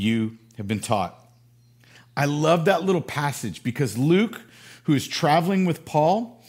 you have been taught. I love that little passage because Luke, who is traveling with Paul,